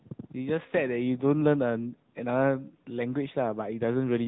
you just sad that you don't learn ano~ another language lah but it doesn't really